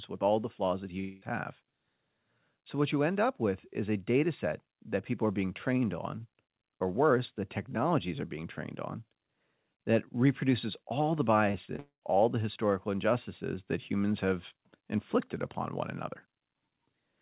with all the flaws that humans have. So, what you end up with is a data set that people are being trained on, or worse, the technologies are being trained on, that reproduces all the biases, all the historical injustices that humans have inflicted upon one another.